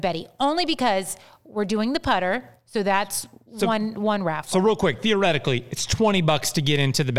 Betty, only because we're doing the putter. So that's so, one one raffle. So real quick, theoretically, it's twenty bucks to get into the